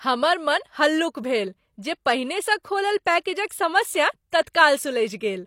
हमर मन हल्लुक भेल जे पहिनेसँ खोलल पैकेजक समस्या तत्काल सुलझि गेल।